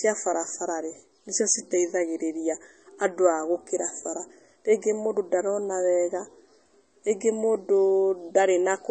cia barabara-rĩ, nĩcio citeithagĩrĩria andũ aya gũkĩra barabara. Rĩngĩ mũndũ ndarona wega, rĩngĩ mũndũ ndarĩ na